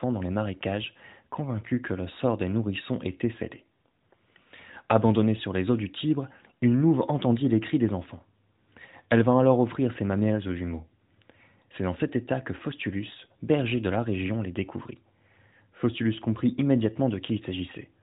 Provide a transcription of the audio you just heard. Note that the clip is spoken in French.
dans les marécages, convaincus que le sort des nourrissons était scellé. Abandonnée sur les eaux du Tibre, une louve entendit les cris des enfants. Elle va alors offrir ses mamelles aux jumeaux. C'est dans cet état que Faustulus, berger de la région, les découvrit. Faustulus comprit immédiatement de qui il s'agissait.